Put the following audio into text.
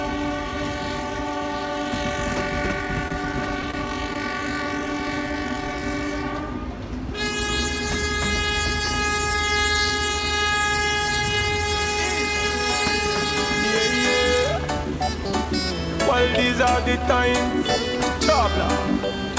Well, these are the times. Trouble,